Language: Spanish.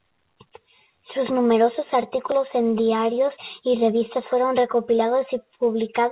Sus numerosos artículos en diarios y revistas fueron recopilados y publicados